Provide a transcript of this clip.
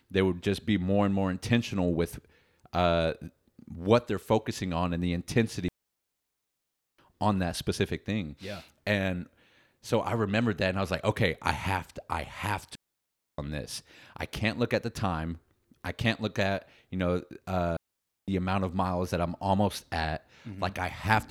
they would just be more and more intentional with uh, what they're focusing on and the intensity on that specific thing. Yeah. And so I remembered that and I was like, okay, I have to I have to on this. I can't look at the time. I can't look at, you know, uh, the amount of miles that I'm almost at. Mm-hmm. Like I have